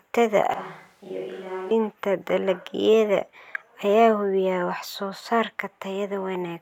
joogtada ah iyo ilaalinta dalagyada ayaa hubiya wax-soo-saarka tayada wanaagsan.